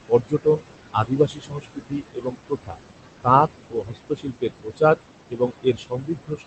পর্যটন, আদিবাসী সংস্কৃতি এবং প্রথা, তাঁত ও হস্তশিল্পের প্রচার এবং এর সমৃদ্ধ সাংস্কৃতিক